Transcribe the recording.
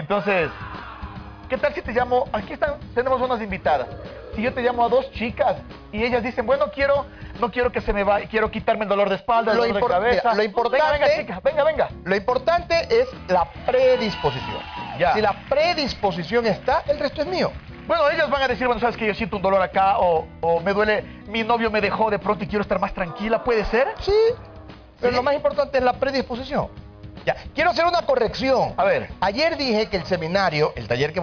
Entonces, ¿Qué tal si te llamo? Aquí están, tenemos unas invitadas. Si yo te llamo a dos chicas y ellas dicen, bueno, quiero, no quiero que se me vaya, quiero quitarme el dolor de espalda, el dolor de cabeza. lo importante, venga, venga, Lo importante es la predisposición. Si la predisposición está, el resto es mío. Bueno, ellas van a decir, bueno, sabes que yo siento un dolor acá o, me duele, mi novio me dejó de pronto y quiero estar más tranquila, ¿puede ser? Sí, pero lo más importante es la predisposición. Quiero hacer una corrección. A ver. Ayer dije que el seminario, el taller que